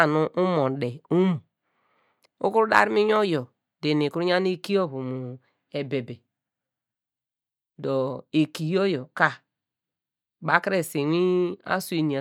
nu umon de omo, ukuru dar mi inwin oyor dor em eyan eki ovu mu, ebebe dor eki yor yor ka bakre su inwin asu eny